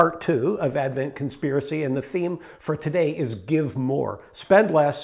part two of Advent Conspiracy, and the theme for today is give more. Spend less,